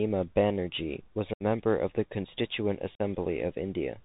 Banerjee was a member of the Constituent Assembly of India.